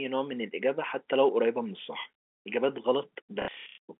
نوع من الإجابة حتى لو قريبة من الصح إجابات غلط بس